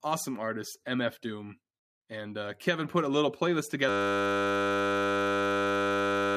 awesome artist MF Doom, and uh, Kevin put a little playlist together